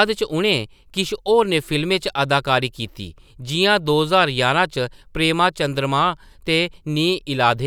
च, उʼनें किश होरनें फिल्में च अदाकारी कीती, जिʼयां दो ज्हार यारां च प्रेमा चंद्रमा ते नी इलाधे।